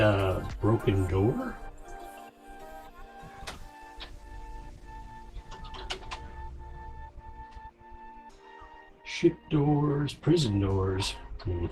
a broken door? Ship doors, prison doors. Mm